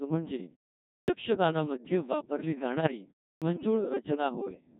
म्हणजे यक्षगानामध्ये वापरली जाणारी मंजुळ रचना होय.